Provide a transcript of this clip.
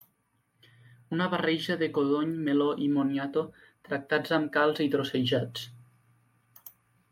Una barreja de codony, meló i moniato tractats amb calç i trossejats.